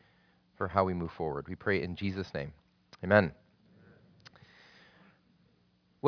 for how we move forward. We pray in Jesus' name. Amen.